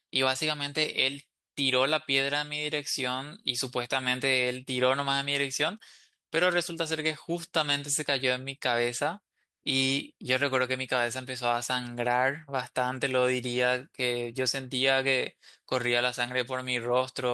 y básicamente él tiró la piedra en mi dirección y supuestamente él tiró nomás en mi dirección, pero resulta ser que justamente se cayó en mi cabeza y yo recuerdo que mi cabeza empezó a sangrar bastante, lo diría que yo sentía que corría la sangre por mi rostro,